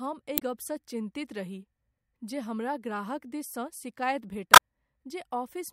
हमरा गपसँ चिन्तित रही जे हमरा ग्राहक दिससँ सिकाइत भेटल जे ऑफिसमे